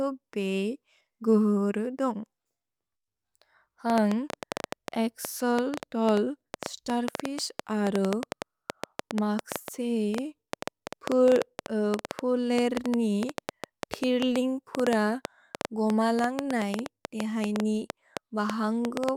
Pay गुहुरुदोन्ग्। हन्ग् axolotl starfish अदु, मक्से पुलेर् नि तिर्लिन्ग् पुर गोमलन्ग् नय देनय् नि बहन्गो